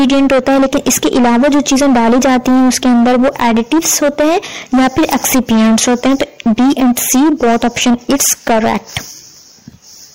ingredient होता है लेकिन इसके अलावा जो चीज़ें डाली जाती हैं उसके अंदर वो एडिटिव्स होते हैं या फिर एक्सिपियंट्स होते हैं तो B and C both option it's correct